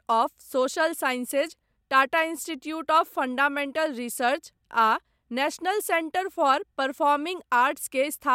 of social sciences, Tata institute of fundamental research आ national centre for performing arts के